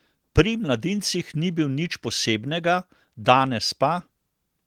Pri mladincih ni bil nič posebnega, danes pa ...